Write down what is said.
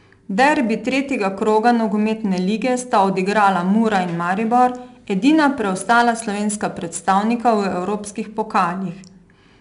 Derbi tretjega kroga nogometne lige sta odigrala Mura in Maribor, edina preostala slovenska predstavnika v evropskih pokalih.